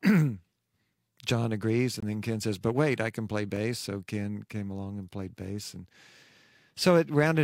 John agrees, and then Ken says, "But wait, I can play bass." So Ken came along and played bass, and so it rounded